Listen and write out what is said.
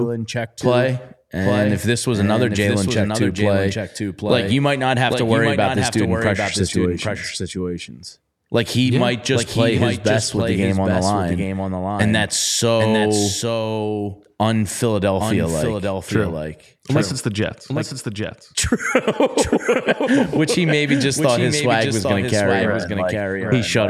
Jalen check to play, and if this was another Jalen check to play, like you might not have to worry about this dude in pressure situations. Like he yeah. might just play his best with the game on the line, and that's so un Philadelphia like. True, unless like, it's the Jets. True, which he maybe just thought his swag was going to carry right. on, like